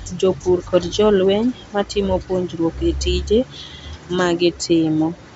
jopur, kod jolweny ma timo puonjruok e tije magitimo.